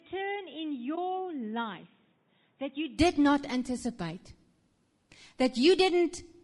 turn in your life that you did not anticipate, that you didn't